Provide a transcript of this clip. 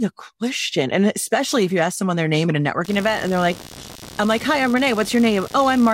a question? And especially if you ask someone their name at a networking event and they're like, I'm like, hi, I'm Renee. What's your name? Oh, I'm